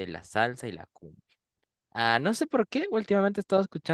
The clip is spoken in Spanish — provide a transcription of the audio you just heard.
la salsa y la cumbia. Ah, no sé por qué, últimamente he estado escuchando